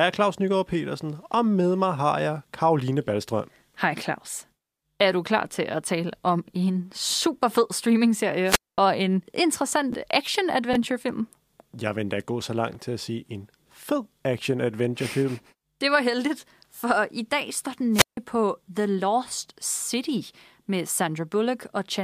er Claus Nygaard Petersen, og med mig har jeg Karoline Ballstrøm. Hej Claus. Er du klar til at tale om en super fed streaming-serie og en interessant action-adventure-film? Jeg vil endda gå så langt til at sige en fed action-adventure-film. Det var heldigt, for i dag står den på The Lost City med Sandra Bullock og